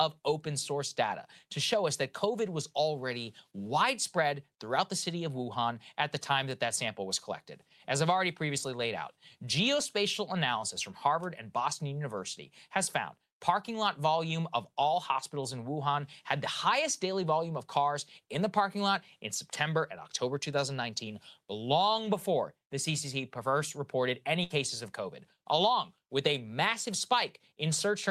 of open source data to show us that COVID was already widespread throughout the city of Wuhan at the time that that sample was collected. As I've already previously laid out, geospatial analysis from Harvard and Boston University has found parking lot volume of all hospitals in Wuhan, had the highest daily volume of cars in the parking lot in September and October 2019, long before the CCP first reported any cases of COVID, along with a massive spike in search